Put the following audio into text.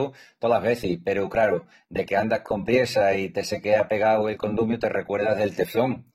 tolas vezis peru, craru, deque andas con priessa i te se quea pegau el condumiu te recuerdas del teflón